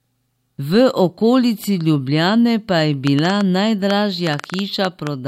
V okolici Ljubljane pa je bila najdražja hiša